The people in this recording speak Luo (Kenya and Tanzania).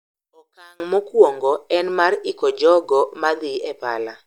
Okang` mokuongo en mar iko jogo ma dhi e pala.